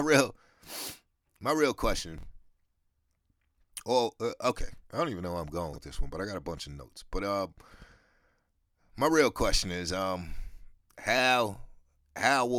real my real question Oh, uh, okay. I don't even know where I'm going with this one, but I got a bunch of notes. But uh, my real question is, um, how how will